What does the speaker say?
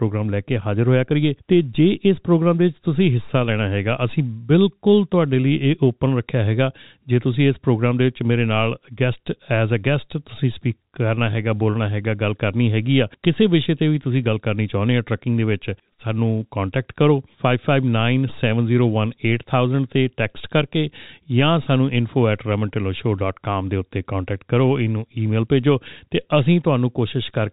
programme ਲੈ ਕੇ ਹਾਜ਼ਰ ਹੋਇਆ ਕਰੀਏ ਤੇ ਜੇ ਇਸ ਪ੍ਰੋਗਰਾਮ ਦੇ ਵਿੱਚ ਤੁਸੀਂ ਹਿੱਸਾ ਲੈਣਾ ਹੈਗਾ ਅਸੀਂ ਬਿਲਕੁਲ ਤੁਹਾਡੇ ਲਈ ਇਹ ਓਪਨ ਰੱਖਿਆ ਹੈਗਾ ਜੇ ਤੁਸੀਂ ਇਸ ਪ੍ਰੋਗਰਾਮ ਦੇ ਵਿੱਚ ਮੇਰੇ ਨਾਲ ਗੈਸਟ ਐਜ਼ ਅ ਗੈਸਟ ਤੁਸੀਂ ਸਪੀਕ ਕਰਨਾ ਹੈਗਾ ਬੋਲਣਾ ਹੈਗਾ ਗੱਲ ਕਰਨੀ ਹੈਗੀ ਆ ਕਿਸੇ ਵਿਸ਼ੇ ਤੇ ਵੀ ਤੁਸੀਂ ਗੱਲ ਕਰਨੀ ਚਾਹੁੰਦੇ ਹੋ ਟਰੱਕਿੰਗ ਦੇ ਵਿੱਚ ਸਾਨੂੰ ਕੰਟੈਕਟ ਕਰੋ 5597018000 ਤੇ ਟੈਕਸਟ ਕਰਕੇ ਜਾਂ ਸਾਨੂੰ info@ramanteloshow.com ਦੇ ਉੱਤੇ ਕੰਟੈਕਟ ਕਰੋ ਇਹਨੂੰ ਈਮੇਲ ਭੇਜੋ ਤੇ ਅਸੀਂ ਤੁਹਾਨੂੰ ਕੋਸ਼ਿਸ਼ ਕਰਕੇ